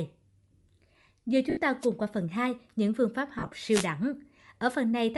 giờ chúng ta cùng qua phần 2 những phương pháp học siêu đẳng ở phần này